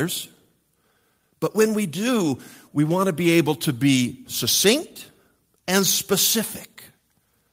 others. But when we do, we want to be able to be succinct and specific